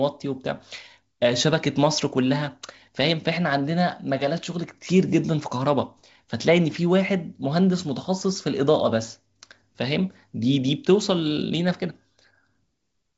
ونوطي وبتاع آه، شبكة مصر كلها فاهم فاحنا عندنا مجالات شغل كتير جدا في كهرباء فتلاقي ان في واحد مهندس متخصص في الإضاءة بس فاهم دي دي بتوصل لينا في كده